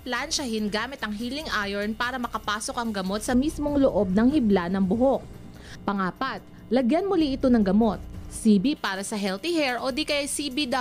plansyahin gamit ang healing iron para makapasok ang gamot sa mismong loob ng hibla ng buhok. Pangapat, lagyan muli ito ng gamot. CB para sa healthy hair o di kaya CBW